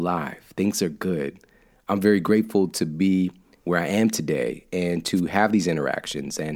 alive. Things are good. I'm very grateful to be where I am today and to have these interactions and,